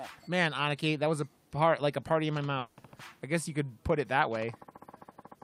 Man, Aniki, that was a part like a party in my mouth. I guess you could put it that way.